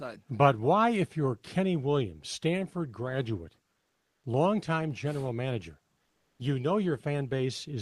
Side. But why, if you're Kenny Williams, Stanford graduate, longtime general manager, you know your fan base is